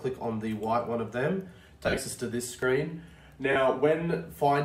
click on the white one of them, takes us to this screen. Now, when finding